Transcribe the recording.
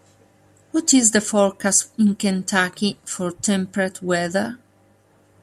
What is the forecast in Kentucky for temperate weather